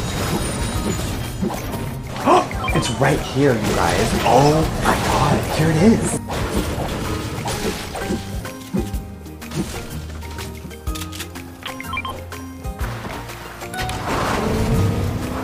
it's right here, you guys. Oh my god, here it is.